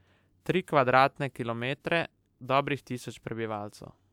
Tri kvadratne kilometre, dobrih tisoč prebivalcev.